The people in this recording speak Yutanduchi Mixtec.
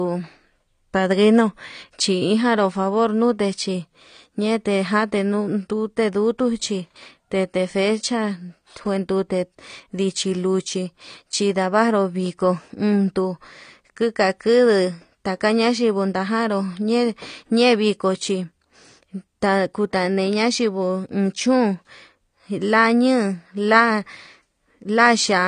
padrino chi ijanru favor ñute chí chete jante nuu dute tuchi dedefecha kuen dute dichi lucho chindavaru iko uun tuu kuka kunduu, takaña xhinguu takanro ñeñe viko chí ta takuteneña yinguo chún laña'a la xhia